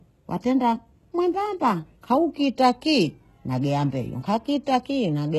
Mwengapa, kawukita ki, nageyambe. Ukakita ki,